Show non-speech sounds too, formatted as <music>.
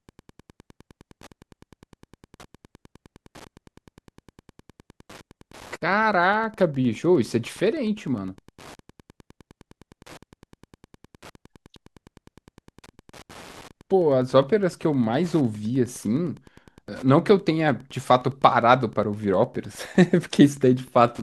Caraca, bicho, ô, isso é diferente, mano. Pô, as óperas que eu mais ouvi, assim, eh, não que eu tenha de fato parado para ouvir óperas, <laughs> porque isso daí de fato